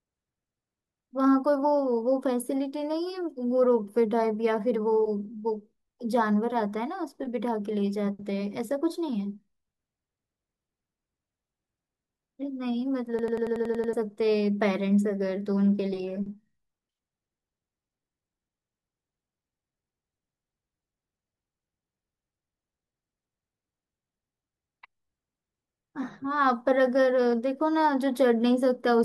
वहां कोई वो वो फैसिलिटी नहीं है वो रोप वे टाइप या फिर वो वो जानवर आता है ना उस पे बिठा के ले जाते हैं ऐसा कुछ नहीं है अरे नहीं मतलब सकते पेरेंट्स अगर तो उनके लिए हाँ पर अगर देखो ना जो चढ़ नहीं सकता